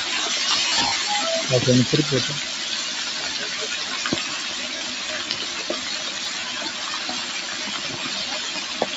okay திருப்பி